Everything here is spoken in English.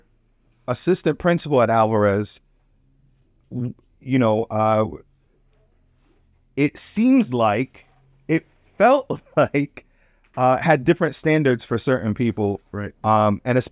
assistant principal at Alvarez, you know, uh, it seems like it felt like uh, had different standards for certain people, right? Um, and